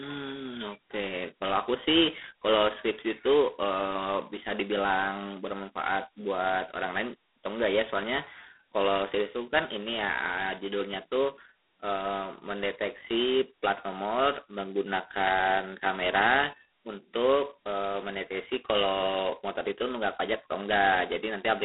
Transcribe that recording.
Hmm, oke. Kalau aku sih, kalau skripsi itu eh, bisa dibilang bermanfaat buat orang lain atau enggak ya? Soalnya kalau series itu kan ini ya ah, judulnya tuh eh, mendeteksi plat nomor menggunakan kamera untuk eh, mendeteksi kalau motor itu nunggak pajak atau enggak. Jadi nanti